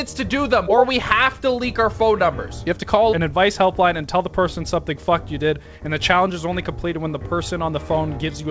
to do them, or we have to leak our phone numbers. You have to call an advice helpline and tell the person something fucked you did, and the challenge is only completed when the person on the phone gives you